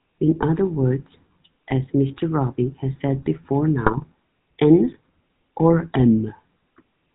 In other words, as Mr Robey has said before now, N or M?